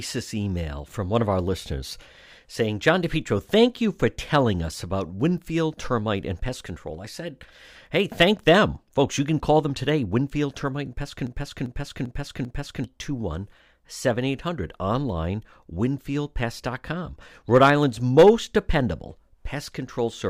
nicest email from one of our listeners saying, John DePetro, thank you for telling us about Winfield Termite and Pest Control. I said, hey, thank them. Folks, you can call them today, Winfield Termite and Pest 821 7800. Online, winfieldpest.com. Rhode Island's most dependable pest control